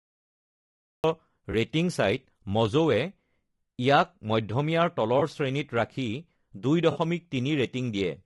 Rating site ম’জৱো-এ ইয়াক ‘মধমীয়াৰ তলৰ শ্ৰেণীত’ ৰাখি ২.৩ ৰেটিং দিয়ে।